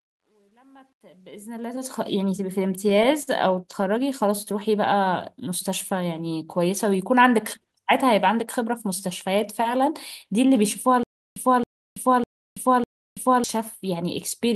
ب- ولما ت... بإذن الله تتخ... يعني تبقي في الامتياز او تتخرجي خلاص تروحي بقى مستشفى يعني كويسة ويكون عندك ساعتها هيبقى عندك خبرة في مستشفيات فعلا دي اللي بيشوفوها بتتشاف يعني اكسبيرينس